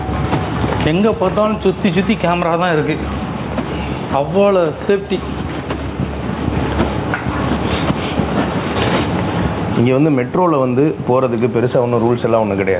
எங்கே பார்த்தாலும் சுற்றி சுற்றி கேமரா தான் இருக்குது அவ்வளோ சேஃப்டி இங்கே வந்து மெட்ரோவில் வந்து போகிறதுக்கு பெருசாக ஒன்றும் ரூல்ஸ் எல்லாம் ஒன்றும் கிடையாது